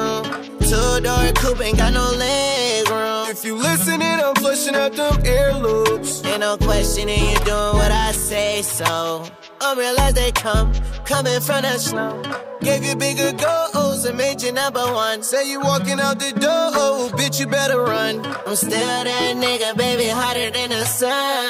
Two door coupe ain't got no leg room. If you listening, I'm flushing out them loops. Ain't no questioning, you doing what I say so. Unrealized they come, coming from the snow. Gave you bigger goals and made you number one. Say you walking out the door, bitch, you better run. I'm still that nigga, baby, hotter than the sun.